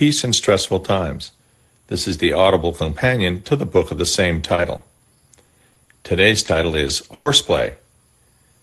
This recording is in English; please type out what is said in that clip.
Peace in Stressful Times. This is the audible companion to the book of the same title. Today's title is Horseplay.